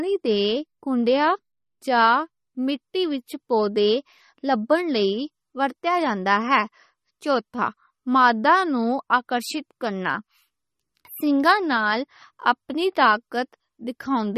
دے کݨڈیاں جا مٹی وچ پودے لبݨ لئی ورتیا جاندا ہے۔ چوݨواں، مادی نوں آکرشت کرنا۔ سنگاں نال اپنی طاقت دکھاؤندے